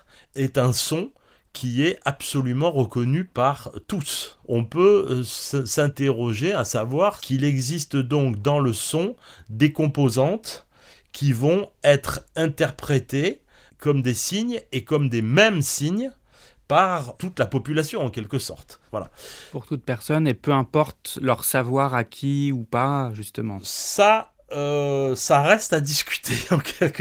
est un son qui est absolument reconnu par tous. On peut euh, s'interroger à savoir qu'il existe donc dans le son des composantes qui vont être interprétées comme des signes et comme des mêmes signes par toute la population en quelque sorte. Voilà. Pour toute personne et peu importe leur savoir acquis ou pas, justement. Ça, euh, ça reste à discuter en quelque